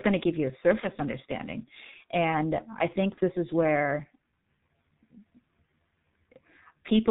going to give you a surface understanding. And I think this is where people